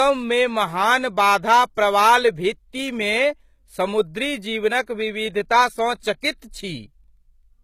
वास्तवमे महान बाधा प्रवाल भित्तिमे समुद्री जीवनक विविधतासँ चकित छी।